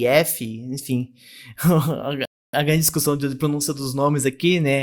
enfim, a grande discussão de pronúncia dos nomes aqui, né?